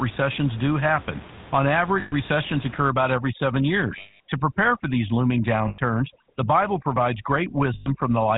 recessions do happen. On average, recessions occur about every seven years. To prepare for these looming downturns, the Bible provides great wisdom from the life